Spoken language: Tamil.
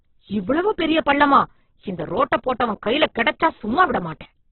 இவ்வளவு பெரிய பள்ளமா! இந்த ரோட்டப் போட்டவன் கையில கெடச்சா சும்மா விடமாட்டேன்!